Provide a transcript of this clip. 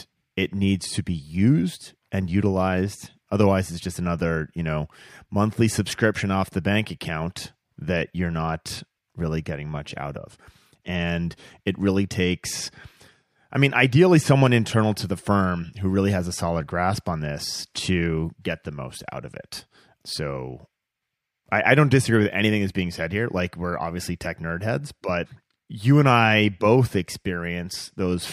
it needs to be used and utilized. Otherwise, it's just another, you know, monthly subscription off the bank account that you're not really getting much out of. And it really takes, I mean, ideally, someone internal to the firm who really has a solid grasp on this to get the most out of it. So I, I don't disagree with anything that's being said here. Like, we're obviously tech nerd heads, but you and I both experience those